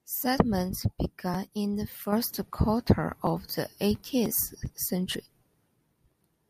Settlement began in the first quarter of the eighteenth century.